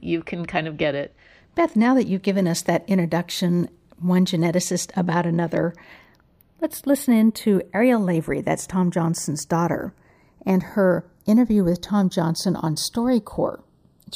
you can kind of get it. Beth, now that you've given us that introduction, one geneticist about another, let's listen in to Ariel Lavery, that's Tom Johnson's daughter, and her interview with Tom Johnson on StoryCorps. It's